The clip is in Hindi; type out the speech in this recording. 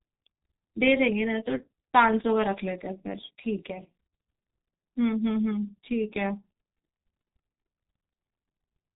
दे देंगे ना तो पाँच सौ का रख लेते हैं फिर ठीक है हम्म हम्म हम्म ठीक है